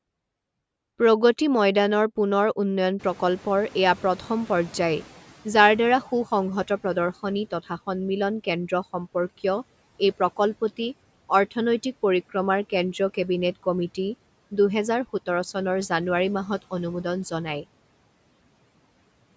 প্ৰগতি ময়দানৰ পুনৰ উন্নয়ন প্ৰকল্পৰ এয়া প্ৰথম পৰ্যায় যাৰদ্বাৰা সু সংহত প্ৰৰ্দশনী তথা সন্মিলন কেন্দ্ৰ সম্পৰ্কীয় এই প্ৰকল্পটি অৰ্থনৈতিক পৰিক্ৰমাৰ কেন্দ্ৰীয় কেবিনেট কমিটী দুহেজাৰ সোতৰ চনৰ জানুৱাৰী মাহত অনুমোদন জনায়।